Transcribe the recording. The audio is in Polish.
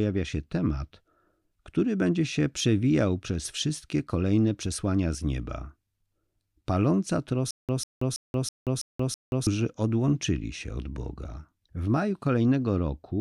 pojawia się temat, który będzie się przewijał przez wszystkie kolejne przesłania z nieba. Paląca troska którzy odłączyli się od Boga. W maju kolejnego roku